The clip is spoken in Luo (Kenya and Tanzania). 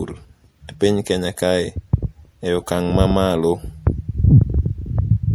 e piny Kenya kae e okang' ma malo.